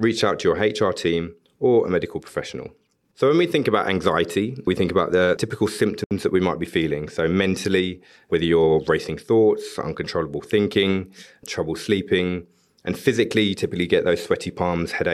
reach out to your HR team or a medical professional. So when we think about anxiety, we think about the typical symptoms that we might be feeling. So mentally, whether you're racing thoughts, uncontrollable thinking, trouble sleeping, and physically, you typically get those sweaty palms,